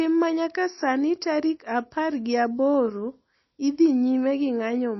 tim ma nyaka sani tarik apar gi aboro, idhi nyime gi ng'anyo